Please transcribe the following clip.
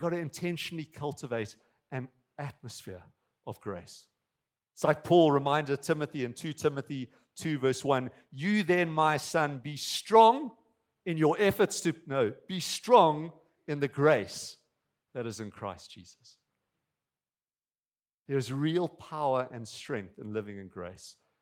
got to intentionally cultivate an atmosphere of grace. It's like Paul reminded Timothy in 2 Timothy 2, verse 1 You then, my son, be strong in your efforts to, no, be strong in the grace that is in Christ Jesus. There is real power and strength in living in grace